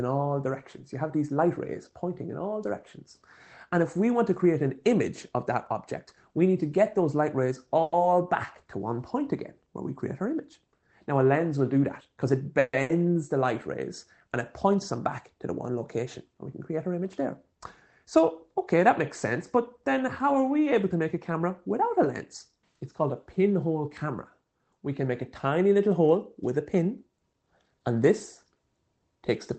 in all directions. You have these light rays pointing in all directions. And if we want to create an image of that object, we need to get those light rays all back to one point again, where we create our image. Now a lens will do that, because it bends the light rays and it points them back to the one location, and we can create our image there. So, okay, that makes sense, but then how are we able to make a camera without a lens? It's called a pinhole camera we can make a tiny little hole with a pin and this takes the